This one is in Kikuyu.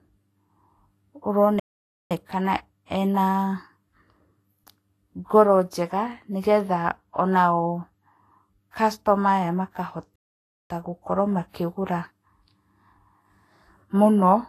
ũronekana ena ngoro njega, nĩgetha ona o customer aya makahota gũkorwo makĩgũra mũno